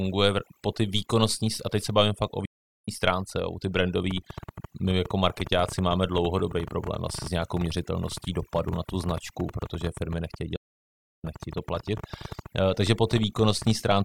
funguje po ty výkonnostní, a teď se bavím fakt o stránce, o ty brandové my jako marketáci máme dlouhodobý problém asi s nějakou měřitelností dopadu na tu značku, protože firmy nechtějí dělat nechtějí to platit. Eh, takže po té výkonnostní stránce